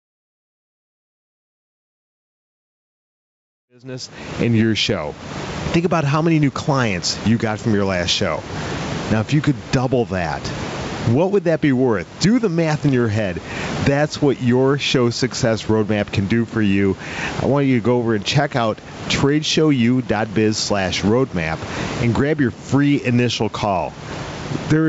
And then you're going to get a step by step roadmap customized for your business and your show. Think about how many new clients you got from your last show. Now, if you could double that, what would that be worth? Do the math in your head. That's what your show success roadmap can do for you. I want you to go over and check out tradeshowu.biz slash roadmap and grab your free initial call. There